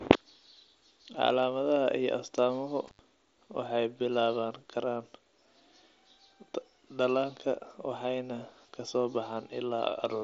Calaamadaha iyo astaamuhu waxay bilaaban karaan dhallaanka waxayna ka soo baxaan ilaa